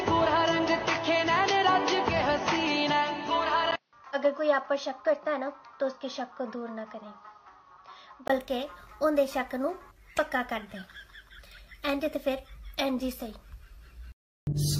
अगर कोई आप पर शक करता है ना तो उसके शक को दूर ना करें बल्कि उनके शक को पक्का कर दें एंड तो फिर एंड जी सही